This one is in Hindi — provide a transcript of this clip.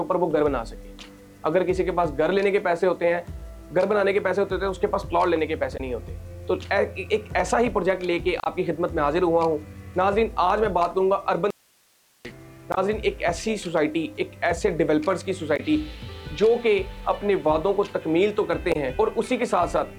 ऊपर वो घर बना सके अगर किसी के पास घर लेने के पैसे होते हैं घर बनाने के पैसे होते थे तो उसके पास प्लॉट लेने के पैसे नहीं होते तो ए, एक ऐसा ही प्रोजेक्ट लेके आपकी खिदमत में हाजिर हुआ हूँ नाजरीन आज मैं बात करूँगा अर्बन रिलेटेड नाजरीन एक ऐसी सोसाइटी एक ऐसे डेवलपर्स की सोसाइटी जो कि अपने वादों को तकमील तो करते हैं और उसी के साथ साथ